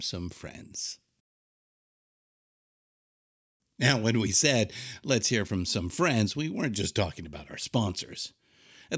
some friends. Now, when we said, let's hear from some friends, we weren't just talking about our sponsors. At